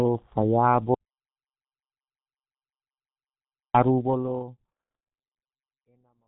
fya jaru bolo ena ma